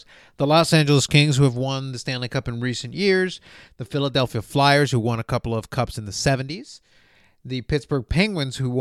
the Los Angeles Kings, who have won the Stanley Cup in recent years, the Philadelphia Flyers, who won a couple of cups in the 70s, the Pittsburgh Penguins, who